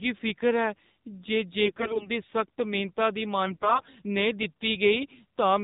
फिकर ऐ जे जेकर उंʼदी सख्त मेह्‌नता गी मानता नेईं दित्ती गेई तां